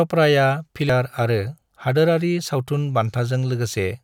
च'पड़ाया Filmfare आरो हादोरारि सावथुन बान्थाजों लोगोसे